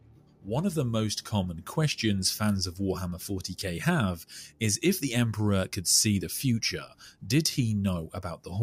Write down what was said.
One of the most common questions fans of Warhammer 40k have is if the Emperor could see the future, did he know about the